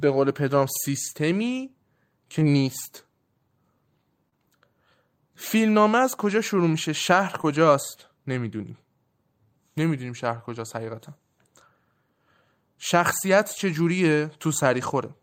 به قول پدرام سیستمی که نیست فیلمنامه از کجا شروع میشه شهر کجاست نمیدونیم نمیدونیم شهر کجاست حقیقتا شخصیت چجوریه تو سری خوره